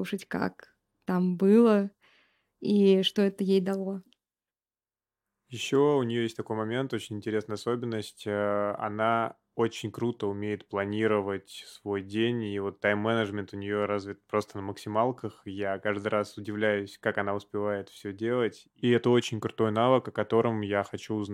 как там было и что это ей дало. Еще у нее есть такой момент, очень интересная особенность. Э, она очень круто умеет планировать свой день, и вот тайм-менеджмент у нее развит просто на максималках. Я каждый раз удивляюсь, как она успевает все делать, и это очень крутой навык, о котором я хочу